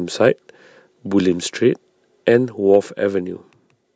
Campsite Bulim Street and Wharf Avenue